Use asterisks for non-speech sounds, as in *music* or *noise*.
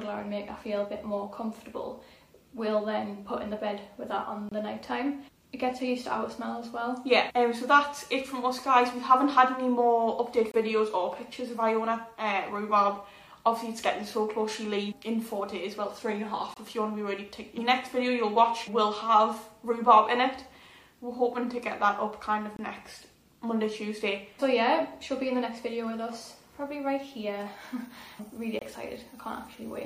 her and make her feel a bit more comfortable, we'll then put in the bed with her on the night time. It gets her used to our smell as well. Yeah, um, so that's it from us guys. We haven't had any more update videos or pictures of Iona, uh, Rhubarb Obviously, to get this so close, she lay in four days, well, three and a half if you want to be ready, next video you'll watch will have rhubarb in it. We're hoping to get that up kind of next Monday, Tuesday. So yeah, she'll be in the next video with us, probably right here. *laughs* really excited, I can't actually wait.